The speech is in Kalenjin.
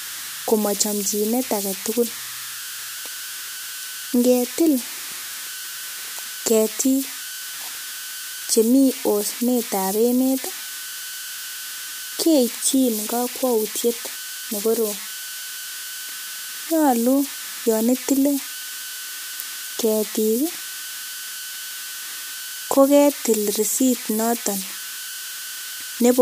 komochomchinet aketugul ngetil ketiik chemii osnet ab emet keipchin kokwoutiet neoo, nyolu yon itile ketik koketil risit noton